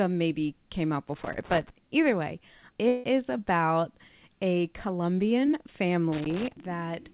maybe came out before it, but either way, it is about a Colombian family that